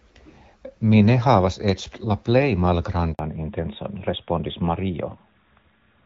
Mi ne havas eĉ la plej malgrandan intencon, respondis Mario.